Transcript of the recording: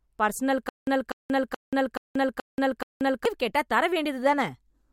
Personal leave கேட்டா தர வேண்டியது தானே?